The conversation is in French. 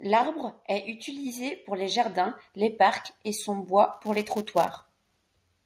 L'arbre est utilisé pour les jardins, les parcs et son bois pour les trottoirs.